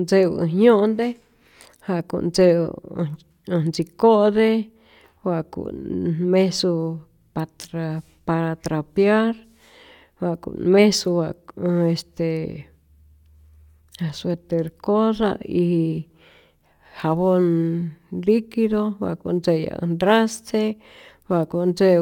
ntze'u äj yo'nte, ja'ku't ntze'u äj ntziko'te, wa'ku't mesu pa tra para trapear, wa'ku't mesu wa'ku ä este je suerte kota y jabon liquido wa'ku't ntze'yaj än ntraste, wa'ku't ntze'u